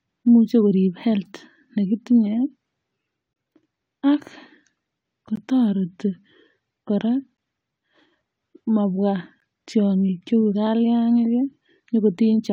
imuche korib [health] negitinye ak kotoreti koraa ko mabwa tiongik cheu kaliangik nyingotin